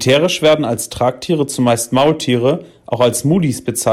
Militärisch werden als Tragtiere zumeist Maultiere, auch als Mulis bezeichnet,